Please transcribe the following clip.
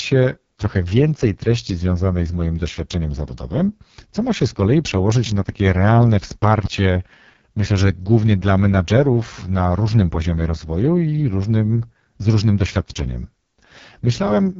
się trochę więcej treści związanej z moim doświadczeniem zawodowym, co ma się z kolei przełożyć na takie realne wsparcie, myślę, że głównie dla menadżerów na różnym poziomie rozwoju i różnym, z różnym doświadczeniem. Myślałem